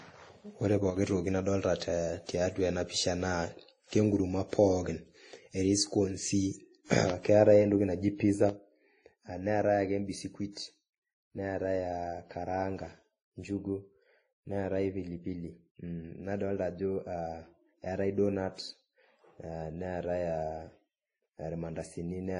Ore pooki toki nadolita tiatwa ena pisha naa enkurma pooki. Etii skoonsi, keetae entoki naji [cz] pizza, neetae ake mbisikwit, neetae karanga njugu, neetae pilipili. Nadolita ajo eetae doughnut, neetae irmandasini,